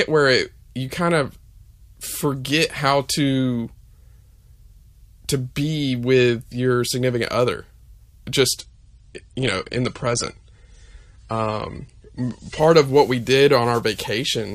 where it you kind of forget how to to be with your significant other just you know in the present um part of what we did on our vacation